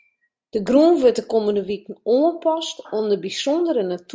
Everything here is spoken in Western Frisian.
De grûn wurdt de kommende wiken oanpast om de bysûndere